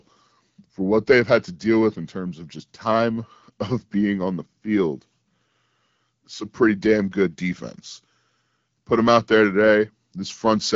for what they have had to deal with in terms of just time of being on the field, it's a pretty damn good defense. Put them out there today. This front